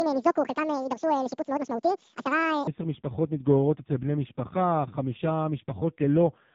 ניזוקו, חלקם יידרשו לשיפוץ מאוד משמעותי. עשרה, עשר משפחות מתגוררות אצל בני משפחה, חמישה משפחות ללא